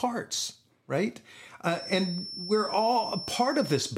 parts right? Uh, and we're all a part of this